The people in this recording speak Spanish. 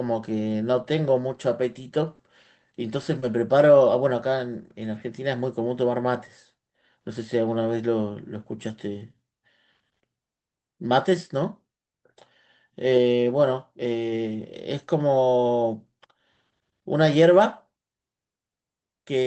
como que no tengo mucho apetito. Y entonces me preparo, ah, bueno, acá en, en Argentina es muy común tomar mates. No sé si alguna vez lo, lo escuchaste. Mates, ¿no? Eh, bueno, eh, es como una hierba